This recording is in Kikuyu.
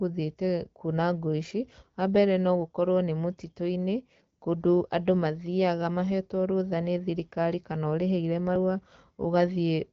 egũthiĩte kuna ngũ ici, wa mbere no gũkorwo nĩ mũtitũ-inĩ, kũndũ andũ mathiaga mahetwo rũtha nĩ thirikari kana ũrĩhĩire marũa, ũgathiĩ